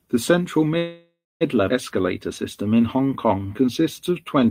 The Central-Midlevels escalator system in Hong Kong consists of twenty